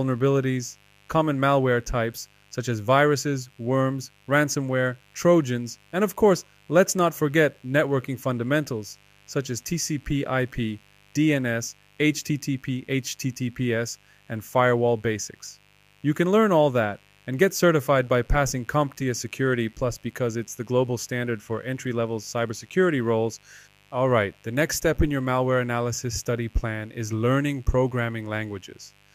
vulnerabilities, common malware types such as viruses, worms, ransomware, trojans, and of course, let's not forget networking fundamentals such as TCP IP, DNS, HTTP, HTTPS, and firewall basics. You can learn all that and get certified by passing CompTIA Security Plus because it's the global standard for entry level cybersecurity roles. All right, the next step in your malware analysis study plan is learning programming languages.